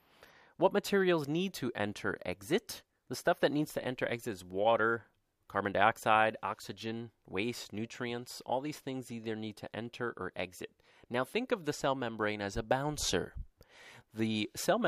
What materials need to enter exit? The stuff that needs to enter exit is water, Carbon dioxide, oxygen, waste, nutrients, all these things either need to enter or exit. Now think of the cell membrane as a bouncer. The cell